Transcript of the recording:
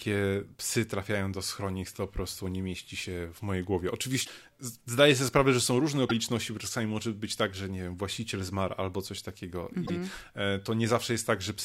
jakie psy trafiają do schronisk, to po prostu nie mieści się w mojej głowie. Oczywiście zdaję sobie sprawę, że są różne okoliczności, bo czasami może być tak, że nie wiem, właściciel zmarł albo coś takiego mm -hmm. mhm. e, to nie zawsze jest tak, że psy